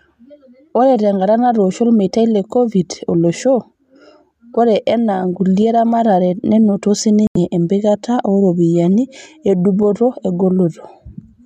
Ore tenkata natoosho olmetai le Covid-19 olosho, oree enaa nkulei ramatare nenoto sininye empikata ooropiyiani edupoto egoloto.